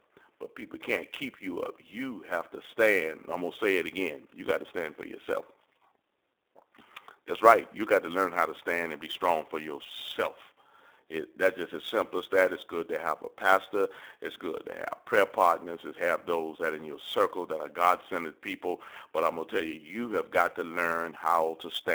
but people can't keep you up. You have to stand. I'm going to say it again. You got to stand for yourself. That's right. You got to learn how to stand and be strong for yourself. It, that just as simple as that. It's good to have a pastor. It's good to have prayer partners. It's have those that in your circle that are God centered people. But I'm gonna tell you, you have got to learn how to